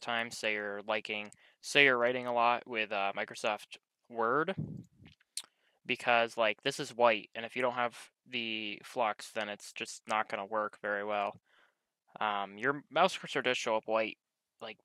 time. Say you're liking, say you're writing a lot with uh, Microsoft Word, because like this is white, and if you don't have the f.lux, then it's just not gonna work very well. Um, your mouse cursor does show up white, like